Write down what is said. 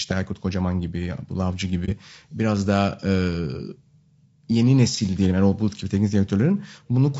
işte Aykut Kocaman gibi, bu lavcı gibi biraz daha e, yeni nesil diyelim Erol Bulut gibi teknik direktörlerin bunu